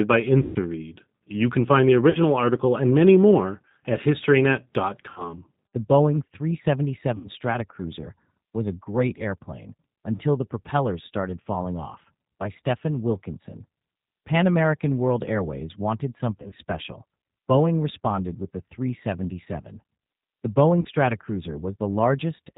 by InstaRead. You can find the original article and many more at HistoryNet.com. The Boeing 377 Stratocruiser was a great airplane until the propellers started falling off, by Stephen Wilkinson. Pan American World Airways wanted something special. Boeing responded with the 377. The Boeing Stratocruiser was the largest